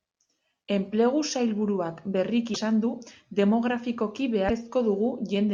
Enplegu sailburuak berriki esan du, demografikoki beharrezko dugu jende